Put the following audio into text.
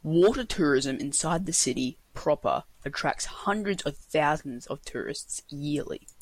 Water tourism inside the city proper attracts hundreds of thousands of tourists yearly.